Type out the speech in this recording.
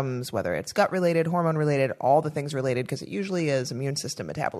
whether it's gut related, hormone related, all the things related, because it usually is immune system